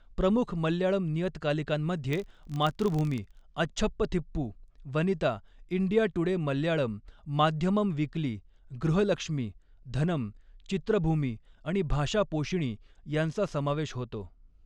प्रमुख मल्याळम नियतकालिकांमध्ये Mathrubhumi Achchappathippu, Vanitha, India Today Malayalam, Madhyamam weekly, Grihalakshmi, Dhanam, Chithrabhumi आणि भाषापोषिणी यांचा समावेश होतो.